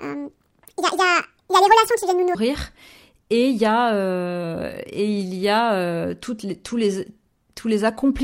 Il y a, y, a, y a les relations qui viennent nous nourrir. Et il y a, et il y a toutes les, tous les, tous les